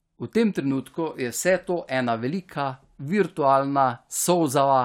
V tem trenutku je vse to ena velika virtualna solzava